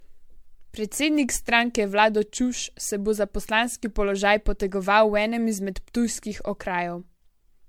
Predsednik stranke Vlado Čuš se bo za poslanski položaj potegoval v enem izmed ptujskih okrajev.